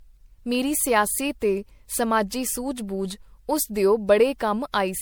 ਮੇਰੀ ਸਿਆਸੀ ਤੇ ਸਮਾਜੀ ਸੂਝ-ਬੂਝ ਉਸ ਦਿਓ ਬੜੇ ਕੰਮ ਆਈ